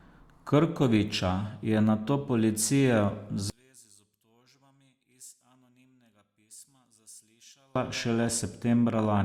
Krkoviča je nato policija v zvezi z obtožbami iz anonimnega pisma zaslišala šele septembra